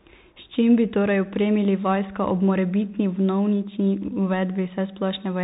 S čim bi torej opremili vojsko ob morebitni vnovični uvedbi vsesplošne